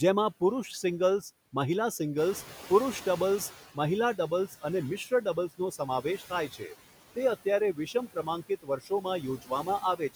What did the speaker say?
જેમાં પુરૂષ સિંગલ્સ, મહિલા સિંગલ્સ, પુરૂષ ડબલ્સ, મહિલા ડબલ્સ અને મિશ્ર ડબલ્સનો સમાવેશ થાય છે, તે અત્યારે વિષમ ક્રમાંકિત વર્ષોમાં યોજવામાં આવે